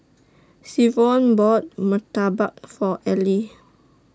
Savion bought Murtabak For Ally